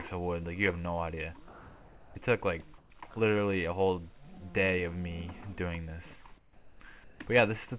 of wood. Like you have no idea. It took like literally a whole day of me doing this. But yeah, this is the